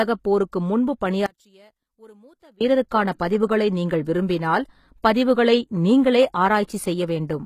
உலகப் போருக்கு முன்பு பணியாற்றிய ஒரு மூத்த வீரருக்கான பதிவுகளை நீங்கள் விரும்பினால், பதிவுகளை நீங்களே ஆராய்ச்சி செய்ய வேண்டும்.